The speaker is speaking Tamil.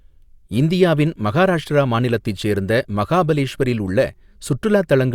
இந்தியாவின் மகாராஷ்டிரா மாநிலத்தைச் சேர்ந்த மகாபலேஷ்வரில் உள்ள சுற்றுலாத் தலங்களில்